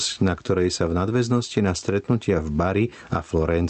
na ktorej sa v nadväznosti na stretnutia v Bari a Florencii